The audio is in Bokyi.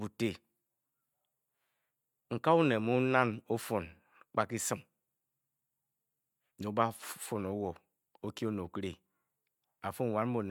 buti, nke a enet mu nnan o-fwon a kpa ke esim ne o ba fwoowo a-bakye onet okiri a-fu wan bone